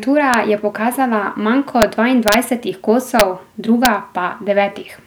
inventura je pokazala manko dvaindvajsetih kosov, druga pa devetih.